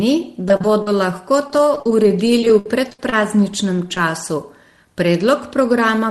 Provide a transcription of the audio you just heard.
da bodo lahko to uredili v predprazničnem času, predlog programa